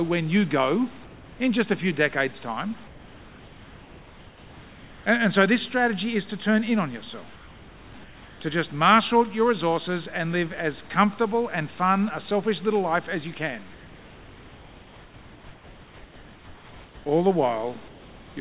when you go in just a few decades' time. And, and so, this strategy is to turn in on yourself, to just marshal your resources and live as comfortable and fun a selfish little life as you can. All the while, your